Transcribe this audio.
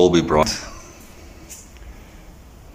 Kobe Bryant.